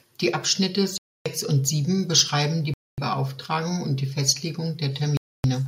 Die Abschnitte sechs und sieben beschreiben die Beauftragung und die Festlegung der Termine.